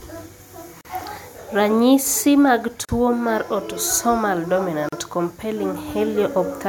Ranyisi mag tuwo marautosomal dominant compelling helio